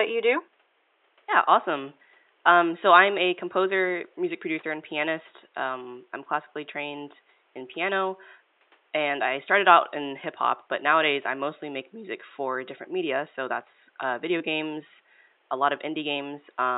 that you do? Yeah, awesome. Um, so I'm a composer, music producer, and pianist. Um, I'm classically trained in piano, and I started out in hip hop, but nowadays I mostly make music for different media. So that's uh, video games, a lot of indie games, um,